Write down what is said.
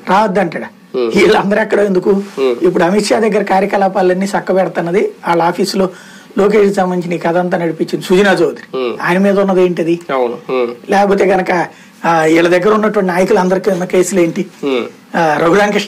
రావద్దు అంటాడా వీళ్ళందరూ ఎక్కడ ఎందుకు ఇప్పుడు అమిత్ షా దగ్గర కార్యకలాపాలన్నీ చక్క పెడుతున్నది వాళ్ళ ఆఫీస్ లో లోకేష్ సంబంధించిన ఈ కథ అంతా నడిపించింది సుజనా చౌదరి ఆయన మీద ఉన్నది ఏంటిది లేకపోతే గనక వీళ్ళ దగ్గర ఉన్నటువంటి నాయకులు అందరికీ ఉన్న కేసులు ఏంటి